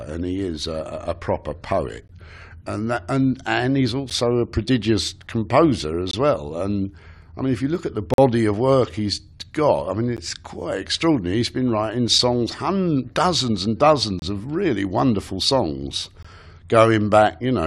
and he is a, a proper poet, and that, and and he's also a prodigious composer as well. And I mean, if you look at the body of work he's got, I mean, it's quite extraordinary. He's been writing songs, hun- dozens and dozens of really wonderful songs going back, you